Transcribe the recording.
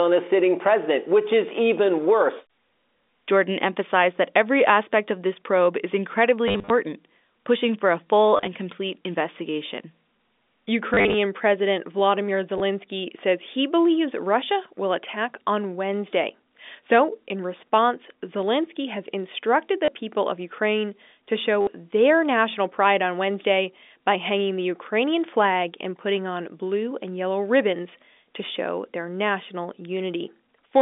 on a sitting president, which is even worse. Jordan emphasized that every aspect of this probe is incredibly important, pushing for a full and complete investigation. Ukrainian President Vladimir Zelensky says he believes Russia will attack on Wednesday. So, in response, Zelensky has instructed the people of Ukraine to show their national pride on Wednesday by hanging the Ukrainian flag and putting on blue and yellow ribbons to show their national unity.